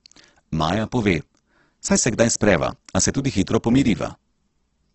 Maja pove: "Saj se kdaj spreva, a se tudi hitro pomiriva.